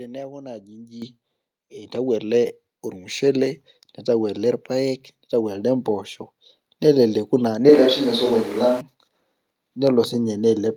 teneku naaji iji itau ele olmushele. nitau ele irpaek, nitau elde mpoosho. neleleku naa, niilep sii ninye osokoni lang' niteru sii ninye neilep